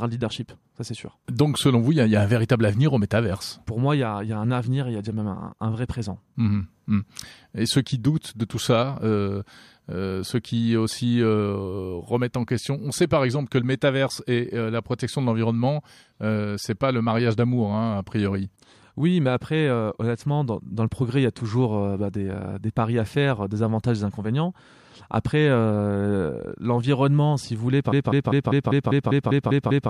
le leadership, ça c'est sûr. Donc selon vous, il y, a un véritable avenir au métaverse Pour moi, il y, a, un avenir, il y a même un, vrai présent. Mhm. Hmm. Et ceux qui doutent de tout ça, euh, euh, ceux qui aussi euh, remettent en question. On sait par exemple que le métaverse et la protection de l'environnement, c'est pas le mariage d'amour, hein, a priori. Oui, mais après, honnêtement, dans, le progrès, il y a toujours bah, des, paris à faire, des avantages, des inconvénients. Après, l'environnement, si vous voulez, par